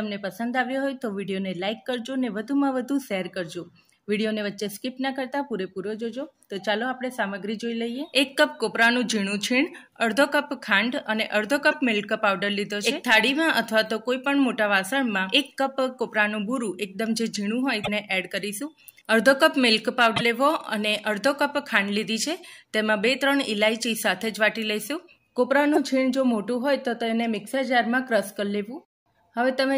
તમને પસંદ આવ્યો હોય તો વિડીયોને લાઇક કરજો ને વધુમાં વધુ શેર કરજો વિડીયોને વચ્ચે સ્કીપ ના કરતા પૂરેપૂરો જોજો તો ચાલો આપણે સામગ્રી જોઈ લઈએ એક કપ કોપરાનું ઝીણું છીણ અડધો કપ ખાંડ અને અડધો કપ મિલ્ક પાવડર લીધો છે થાળીમાં અથવા તો કોઈ પણ મોટા વાસણમાં એક કપ કોપરાનું બૂરું એકદમ જે ઝીણું હોય તેને એડ કરીશું અડધો કપ મિલ્ક પાવડર લેવો અને અડધો કપ ખાંડ લીધી છે તેમાં બે ત્રણ ઇલાયચી સાથે જ વાટી લઈશું કોપરાનું છીણ જો મોટું હોય તો તેને મિક્સર જારમાં ક્રશ કરી લેવું હવે તમે